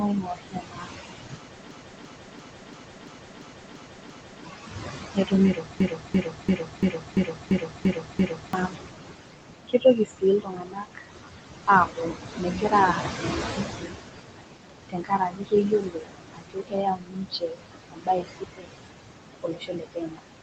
aingor nena netumi iropiyiani. naa aaku sii iltunganak aaku megira aar nena ngwesin tenkaraki keyiolo ajo keyau ninche embae sidai olosho leKenya